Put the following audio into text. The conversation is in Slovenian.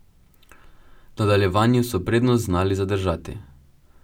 V nadaljevanju so prednost znali zadržati.